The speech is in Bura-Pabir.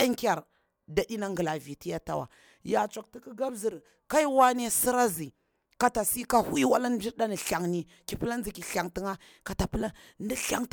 ɗanker da ɗena gila vinati yata wa, ya tsokti kika mzir kai wane sira nzi, te sika hwui wada mjirda on thlani, nzi ki thlentiga, kata pila ndi thentira